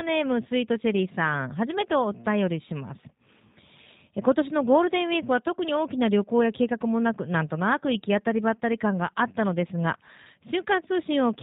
ネームスイートチェリーさん初めてお便りします今年のゴールデンウィークは特に大きな旅行や計画もなくなんとなく行き当たりばったり感があったのですが瞬間通信を聞